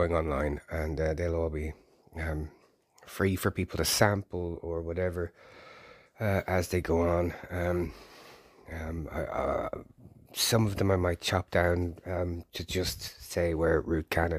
online and uh, they'll all be um, free for people to sample or whatever uh, as they go on. Um, um, I, uh, some of them I might chop down um, to just say where Ruth Cannon